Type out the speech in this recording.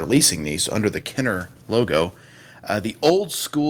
releasing these under the Kenner logo, uh, the old school